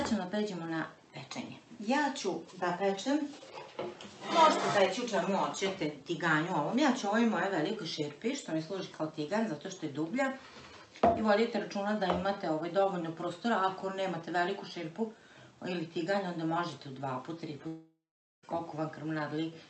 ćemo pređemo na pečenje. Ja ću da pečem, možete da u čemu Ja ću ovoj moje velike širpi, što mi služi kao tigan, zato što je dublja. I vodite računa da imate ovaj, dovoljno prostora, ako nemate veliku širpu, ili tiganj, onda možete u dva put, tri put, koliko vam krmnadli